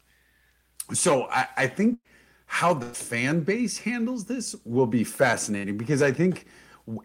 so I, I think how the fan base handles this will be fascinating because I think